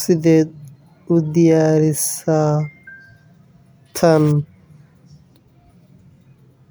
sideed udayarisa tan.